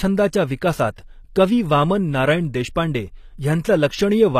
मुक्तछंदाच्या विकासात कवी वामन नारायण देशपांडे ह्यांचा लक्षणीय